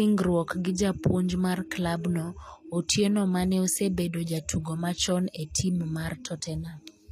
singruok gi japuonj mar klabno Otieno ma ne osebedo jatugo machon e tim mar totenam